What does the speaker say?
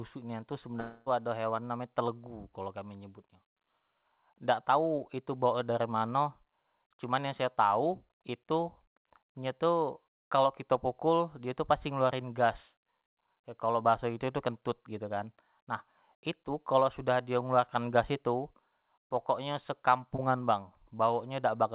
busuk nian tu sebenar ado hewan namo nyo telegu kalo kami nyebutnyo, dak tau itu bauknyo dari mano, cuman yang sayo tau itu, nyo tu kalo kito pukul, dio tu pasti ngeluarin gas, kalo bahaso kito tu kentut gitu kan, nah itu kalu sudah dio ngeluarin gas itu pokoknyo sekampungan bang bauknyo dak bakal